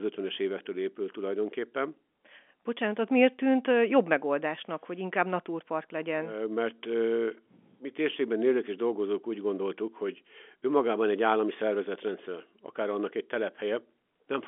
évektől épül tulajdonképpen. ott miért tűnt jobb megoldásnak, hogy inkább naturpark legyen? Mert mi térségben élők és dolgozók úgy gondoltuk, hogy önmagában egy állami szervezetrendszer, akár annak egy telephelye, nem